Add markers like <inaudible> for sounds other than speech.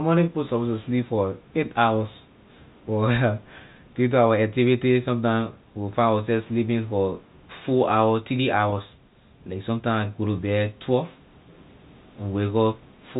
normally people suppose to sleep for eight hours but <laughs> due to our activities sometime we find ourself sleeping for four hour three hour like sometime I go to bed twelve and wake up four